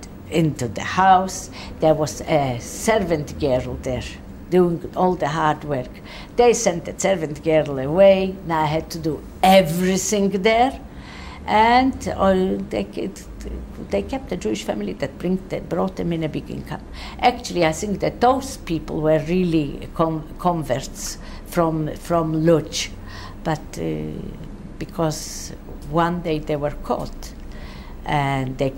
into the house there was a servant girl there doing all the hard work. They sent the servant girl away. Now I had to do everything there. And uh, they, they kept a Jewish family that bring, brought them in a big income. Actually, I think that those people were really converts from, from Lodz, but uh, because one day they were caught and they